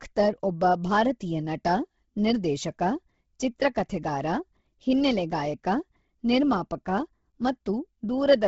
ಅಖ್ತರ್ ಒಬ್ಬ ಭಾರತೀಯ ನಟ, ನಿರ್ದೇಶಕ, ಚಿತ್ರಕಥೆಗಾರ, ಹಿನ್ನೆಲೆ ಗಾಯಕ, ನಿರ್ಮಾಪಕ ಮತ್ತು ದೂರದರ್ಶನ